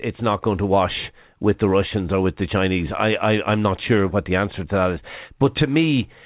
it's not going to wash with the Russians or with the Chinese? I, I I'm not sure what the answer to that is, but to me.